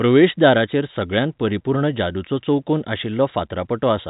प्रवेशदाराचेर सगळ्यांत परिपूर्ण जादूचो चौकोन आशिल्लो फातरापटो आसा.